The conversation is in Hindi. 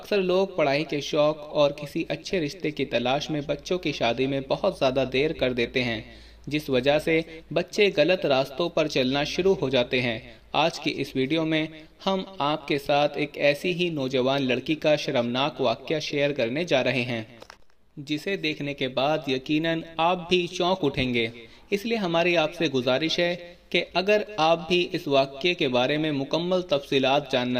अक्सर लोग पढ़ाई के शौक़ और किसी अच्छे रिश्ते की तलाश में बच्चों की शादी में बहुत ज़्यादा देर कर देते हैं जिस वजह से बच्चे गलत रास्तों पर चलना शुरू हो जाते हैं आज की इस वीडियो में हम आपके साथ एक ऐसी ही नौजवान लड़की का शर्मनाक वाक्य शेयर करने जा रहे हैं जिसे देखने के बाद यकीनन आप भी चौंक उठेंगे इसलिए हमारी आपसे गुजारिश है कि अगर आप भी इस वाक्य के बारे में मुकम्मल तफसी जानना